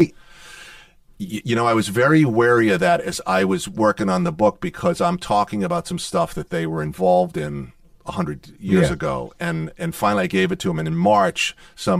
you know, I was very wary of that as I was working on the book because I'm talking about some stuff that they were involved in hundred years yeah. ago, and and finally I gave it to him. And in March, some